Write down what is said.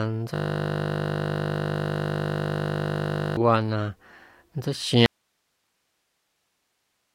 chiuuwaa na nntseixiomꞌ